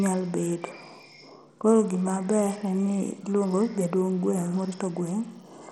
ginyal bedo. Koro gimaber en ni iluongo jaduong' gweng' morito gweng',